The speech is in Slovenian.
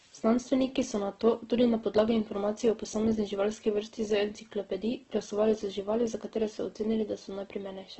Znanstveniki so nato, tudi na podlagi informacij o posamezni živalski vrsti iz enciklopedij, glasovali za živali, za katere so ocenili, da so najprimernejše.